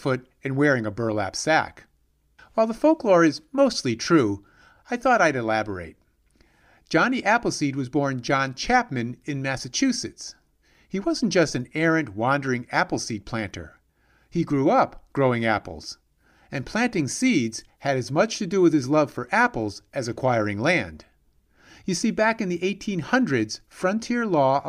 and wearing a burlap sack. While the folklore is mostly true, I thought I'd elaborate. Johnny Appleseed was born John Chapman in Massachusetts. He wasn't just an errant, wandering appleseed planter. He grew up growing apples and planting seeds had as much to do with his love for apples as acquiring land. You see, back in the 1800s, frontier law